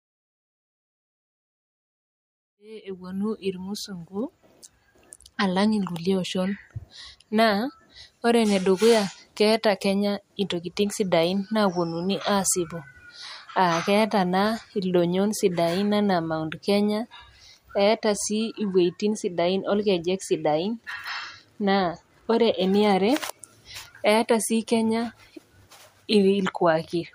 Kore entoki naiko Kenya pee epuonu ilmusungu alang' ilkulie oshon naa, ore ene dukuya keata Kenya intokitin sidain naapuonuni aasipu, aa keata naa ildonyon sidain anaa Mt Kenya, eata sii inwuetin sidain olkejek sidain, naa ore ene are eata sii Kenya ilkwaaki